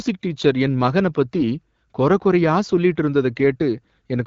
music teacher என் மகனப்பத்தி குறை குறையா சொல்லிட்டு இருந்தத கேட்டு எனக்கு